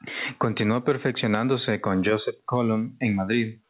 Continuó perfeccionándose con Josep Colom en Madrid,